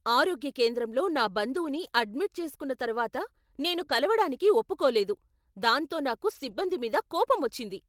ఆరోగ్య కేంద్రంలో నా బంధువుని అడ్మిట్ చేసుకున్నతర్వాత నేను కలవడానికి ఒప్పుకోలేదు, దాంతో నాకు సిబ్బంది మీద కోపమొచ్చింది.